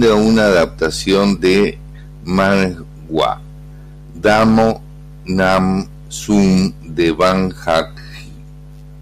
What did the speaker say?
a una adaptación del manhwa "Damo Nam Soon" de Bang Hak Gi.